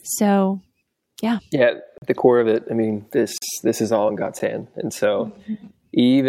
So, yeah. Yeah, at the core of it, I mean, this this is all in God's hand. And so mm-hmm.